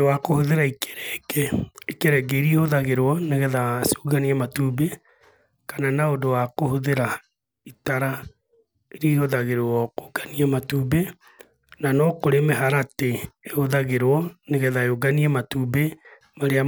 wa kũhũthĩra ikerenge. Ikerenge iria ihũthagĩrũo, nigetha, ciũnganie matumbĩ, kana na ũndũ wa kũhũthĩra, itara, iria ihũthagĩrũo nĩgũo kũngania matumbĩ. Na no kũrĩ mĩharatĩ, ĩhũthagĩrũo nĩgetha yũnganie matumbi marĩa